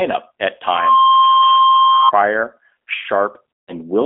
lineup at times of Shead, Cryer, Sharp, and